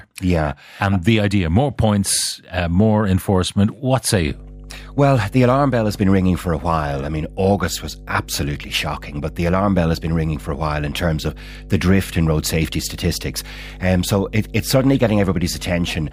Yeah. And the idea more points, uh, more enforcement. What say you? Well, the alarm bell has been ringing for a while. I mean, August was absolutely shocking, but the alarm bell has been ringing for a while in terms of the drift in road safety statistics. Um, so it, it's suddenly getting everybody's attention.